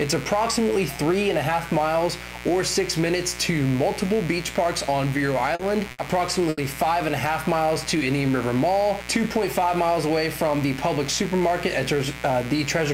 It's approximately three and a half miles or six minutes to multiple beach parks on Vero Island, approximately five and a half miles to Indian River Mall, 2.5 miles away from the Publix supermarket at uh, the Treasure